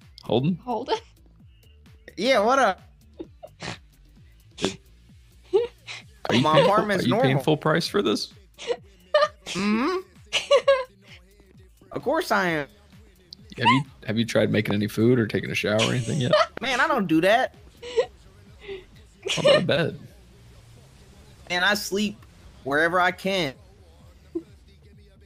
Holden. Holden. Yeah. What up? are you, My paying, apartment's are you normal. paying full price for this? mm-hmm. of course I am. Have you have you tried making any food or taking a shower or anything yet? Man, I don't do that. I'm about a bed? and I sleep wherever I can.